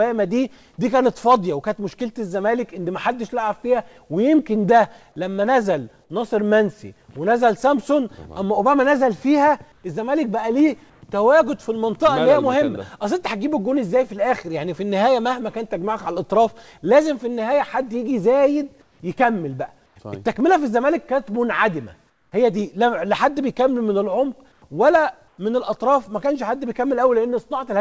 اوباما دي دي كانت فاضيه وكانت مشكله الزمالك ان ما حدش لعب فيها ويمكن ده لما نزل ناصر منسي ونزل سامسون اما اوباما نزل فيها الزمالك بقى ليه تواجد في المنطقه اللي هي مهمه اصل انت هتجيب الجون ازاي في الاخر يعني في النهايه مهما كان تجمعك على الاطراف لازم في النهايه حد يجي زايد يكمل بقى صحيح. التكمله في الزمالك كانت منعدمه هي دي لا حد بيكمل من العمق ولا من الاطراف ما كانش حد بيكمل قوي لان صناعه